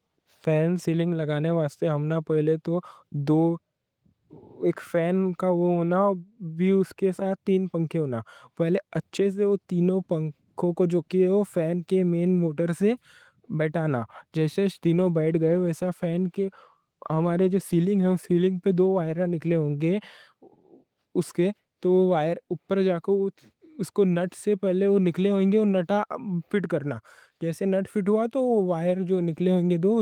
فین سیلنگ لگانے واسطے ہمنا پہلے تو دو ایک فین کا وہ ہونا، بھی اس کے ساتھ تین پنکھے ہونا۔ پہلے اچھے سے وہ تینوں پنکھوں کو جو کہ وہ فین کے مین موٹر سے بیٹھانا، جیسے تینوں بیٹھ گئے ویسا۔ فین کے ہمارے جو سیلنگ ہے، سیلنگ پہ دو وائر نکلے ہونگے، اس کے تو وہ وائر اوپر جا کو، اس کو نٹ سے پہلے وہ نکلے ہونگے۔ اور نٹ فٹ کرنا، جیسے نٹ فٹ ہوا تو وہ وائر جو نکلے ہونگے، دو